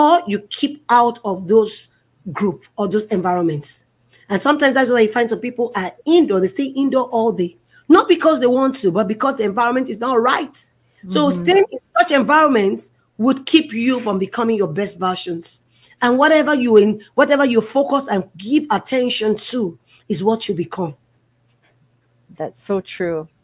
or you keep out of those group or those environments. And sometimes that's why you find some people are indoor, they stay indoor all day. Not because they want to, but because the environment is not right. Mm -hmm. So mm-hmm. staying in such environments would keep you from becoming your best versions. And whatever you in, whatever you focus and give attention to is what you become. That's so true.